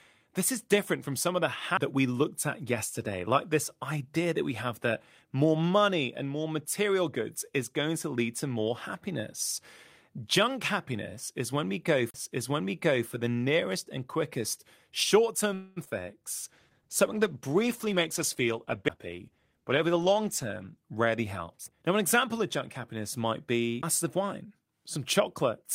this is different from some of the that we looked at yesterday, like this idea that we have that more money and more material goods is going to lead to more happiness. Junk happiness is when we go for the nearest and quickest short term fix, something that briefly makes us feel a bit unhappy, but over the long term rarely helps. Now, an example of junk happiness might be glasses of wine, some chocolate,